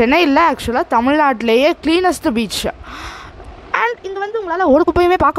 சென்னையில் ஆக்சுவலாக தமிழ்நாட்டிலேயே க்ளீனஸ்ட் பீச் இங்கே வந்து உங்களால் ஒரு குப்பையுமே பார்க்க